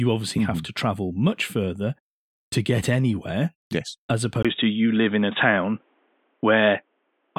you obviously mm-hmm. have to travel much further to get anywhere. Yes. As opposed to you live in a town where